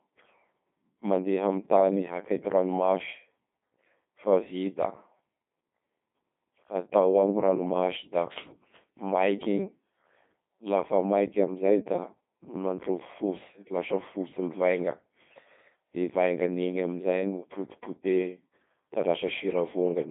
''Mandeha amin'ny tany akaiky ranomasy fa vita. Atao ao gny ranomasy da maiky igny. Lafa maiky amizay da mandrovy fotsy. Lasa fotsy mivainga. I vaingainin'igny amin'izay gn potepotehy; da lasa sira vongany.